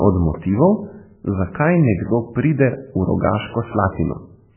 od motivov, zakaj nekdo pride v Rogaško Slatino.